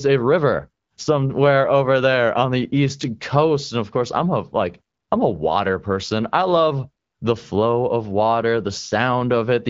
a river somewhere over there on the east coast. And of course I'm a like I'm a water person. I love the flow of water, the sound of it,